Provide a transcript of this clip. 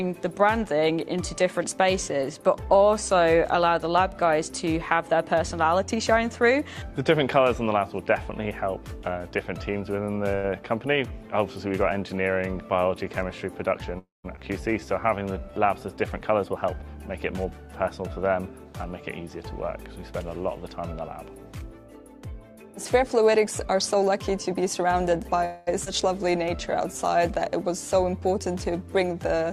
the branding into different spaces, but also allow the lab guys to have their personality shine through. The different colours on the labs will definitely help uh, different teams within the company. Obviously, we've got engineering, biology, chemistry, production QC, so having the labs as different colours will help make it more personal to them and make it easier to work because we spend a lot of the time in the lab. Sphere Fluidics are so lucky to be surrounded by such lovely nature outside that it was so important to bring the